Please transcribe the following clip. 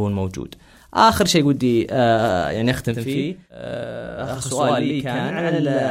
موجود. اخر شيء ودي آه، يعني اختم فيه اخر سؤال لي كان عن عن